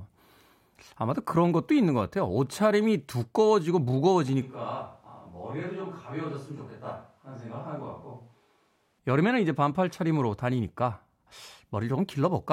아마도 그런 것도 있는 것 같아요. 옷차림이 두꺼워지고 무거워지니까 아, 머리라도 좀 가벼워졌으면 좋겠다 하는 생각을 하는 것 같고 여름에는 이제 반팔 차림으로 다니니까 머리를 조금 길러볼까?